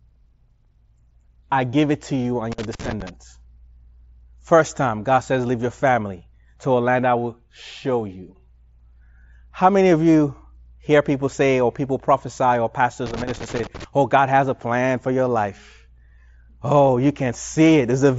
I give it to you and your descendants. First time, God says, Leave your family to a land I will show you. How many of you hear people say, or people prophesy, or pastors or ministers say, Oh, God has a plan for your life? Oh, you can see it. There's a